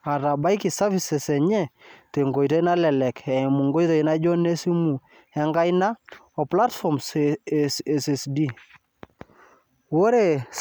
atabaiki services enye, tenkoitoi nalelek eimu nkoitoi naijo nesimu enkaina, o platforms e SSD. Ore